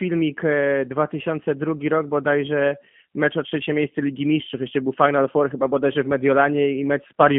filmik 2002 e, rok bodajże, mecz o trzecie miejsce Ligi Mistrzów, jeszcze był Final Four chyba bodajże w Mediolanie i mecz z